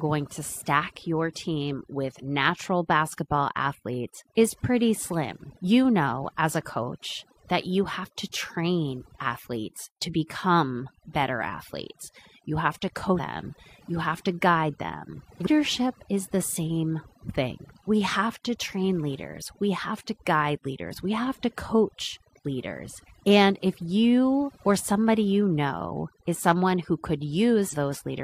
going to stack your team with natural basketball athletes is pretty slim. You know, as a coach, that you have to train athletes to become better athletes. You have to coach them, you have to guide them. Leadership is the same thing. We have to train leaders, we have to guide leaders, we have to coach leaders. And if you or somebody you know is someone who could use those